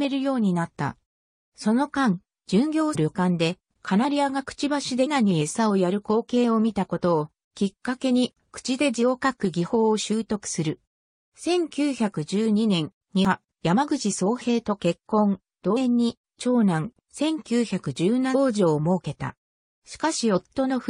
めるようになった。その間、巡業旅館で、カナリアがくちばしでナに餌をやる光景を見たことを、きっかけに口で字を書く技法を習得する。1912年、日家、山口宗平と結婚、同年に長男、1917長女を設けた。しかし夫の不